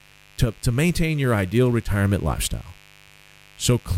to, to maintain your ideal retirement lifestyle. So